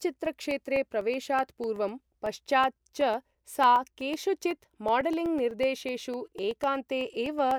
चलचित्रक्षेत्रे प्रवेशात् पूर्वं पश्चात् च सा केषुचित् मॉडलिंग् निर्देशेषु एकान्ते एव